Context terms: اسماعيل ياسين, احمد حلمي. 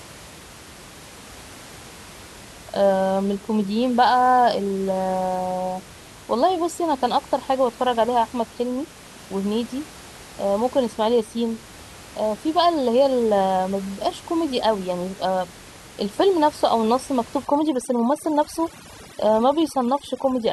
آه من الكوميديين بقى ال آه، والله بصي انا كان اكتر حاجه بتفرج عليها احمد حلمي وهنيدي آه ممكن اسماعيل ياسين آه، في بقى اللي هي ال- ما بيبقاش كوميدي قوي يعني بيبقى الفيلم نفسه او النص مكتوب كوميدي بس الممثل نفسه آه، ما بيصنفش كوميدي